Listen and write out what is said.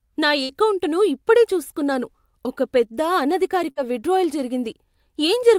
నా ఎకౌంటును ఇప్పుడే చూసుకున్నాను, ఒక పెద్ద, అనధికారిక విత్డ్రాయల్ జరిగింది. ఏం